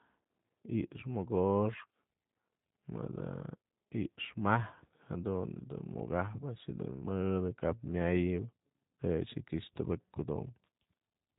i'ix mokoxkë mëdë i'ix majkëm, jadun dun mukakajpë a'ax dun mëdë, kap miayë të a'ax je kyax tubë'ëk kudu'ump ë.